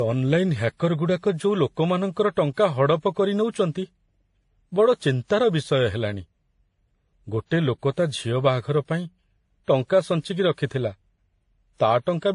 online ହ୍ୟାକରଗୁଡ଼ାକ ଯୋଉ ଲୋକମାନଙ୍କର ଟଙ୍କା ହଡ଼ପ କରିନଉଚନ୍ତି, ବଡ଼ ଚିନ୍ତାର ବିଷୟ ହେଲାଣି, ଗୋଟେ ଲୋକ ତା' ଝିଅ ବାହାଘର ପାଇଁ ଟଙ୍କା ସଞ୍ଚିକି ରଖିଥିଲା, ତା' ଟଙ୍କା